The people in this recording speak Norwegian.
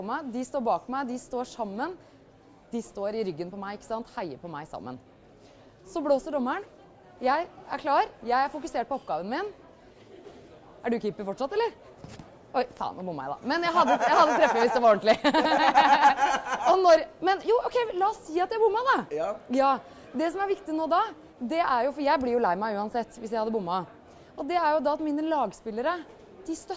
meg. De står bak meg, de står sammen. De står i ryggen på meg, ikke sant? heier på meg sammen. Så blåser dommeren. Jeg er klar, jeg er fokusert på oppgaven min. Er du keeper fortsatt, eller? Oi, faen, nå bomma jeg, da. Men jeg hadde, jeg hadde treffet hvis det var ordentlig. og når Men jo, OK, la oss si at jeg bomma, da. Ja. ja. Det som er viktig nå da, det er jo For jeg blir jo lei meg uansett hvis jeg hadde bomma. Og det er jo da at mine lagspillere, de